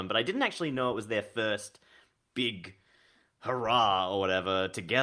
but I didn't actually know it was their first big hurrah or whatever together.